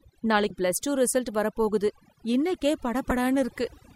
நாளைக்கு plus two result வரப் போகுது இன்னைக்கே படபடன்னு இருக்கு.